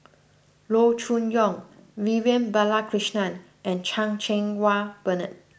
Loo Choon Yong Vivian Balakrishnan and Chan Cheng Wah Bernard